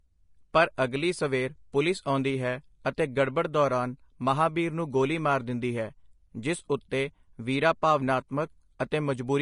ਪਰ ਅਗਲੀ ਸਵੇਰ ਪੁਲਿਸ ਆਉਂਦੀ ਹੈ ਅਤੇ ਗੜਬੜ ਦੌਰਾਨ ਮਹਾਬੀਰ ਨੂੰ ਗੋਲੀ ਮਾਰ ਦਿੰਦੀ ਹੈ, ਜਿਸ ਉੱਤੇ ਵੀਰਾ ਭਾਵਨਾਤਮਕ ਅਤੇ ਮਜ਼ਬੂਰੀ